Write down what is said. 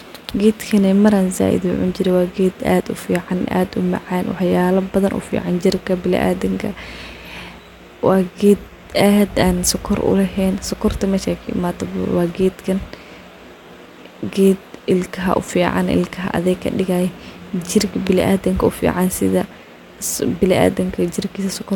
Gedkan mar ayan aad ucuni jire wa geed aad umacan wax yalo badan ufican biniadanka jirkisa wa geed aad sokor uleh. Sokorta meeshey kaimatobo wa gedkan ilkaha aya ufucan yahay jirka biniadanka aya ufican